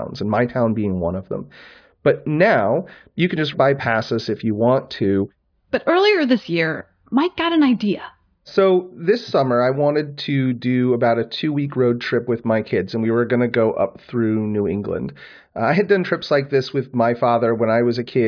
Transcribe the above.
and my town being one of them. But now you can just bypass us if you want to. But earlier this year, Mike got an idea. So this summer, I wanted to do about a two week road trip with my kids, and we were going to go up through New England. Uh, I had done trips like this with my father when I was a kid,